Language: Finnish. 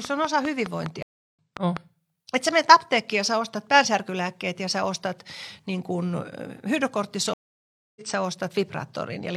on osa hyvinvointia. Oh. Et sä menet apteekkiin ja sä ostat päänsärkylääkkeet ja sä ostat niin kun, hydrokortisoonin sä ostat vibraattorin ja